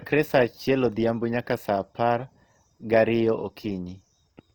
chakre saa achiel odhiambo nyaka saa apar gariyo okinyi.